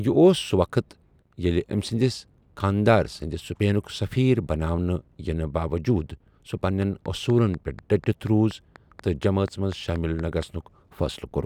یہِ اوس سُہ وقٕت ییٚلہِ، أمہِ سُندِس خانٛدار سٕندِ سٕپینُک سٔفیٖر بناونہٕ یِنہٕ باوجوٗد سۄ پنٛنیٚن اوصوُٖلن پیٚٹھ ڈٔٹِتھ روُز تہٕ جمٲژ منز شٲمَل نہٕ گژھنٗك فٲصلہٕ كو٘رٗن